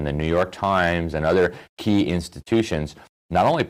the New York Times and other key institutions not only